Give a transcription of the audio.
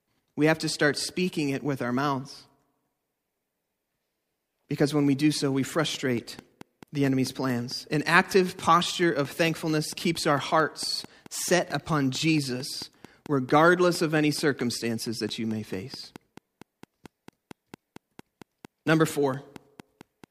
We have to start speaking it with our mouths. Because when we do so, we frustrate the enemy's plans. An active posture of thankfulness keeps our hearts set upon Jesus regardless of any circumstances that you may face. Number four,